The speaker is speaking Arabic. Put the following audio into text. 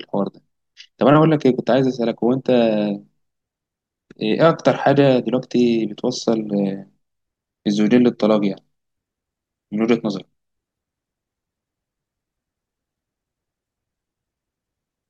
الحوار ده طب انا اقول لك ايه كنت عايز اسالك هو انت ايه اكتر حاجه دلوقتي بتوصل الزوجين للطلاق يعني من وجهة نظرك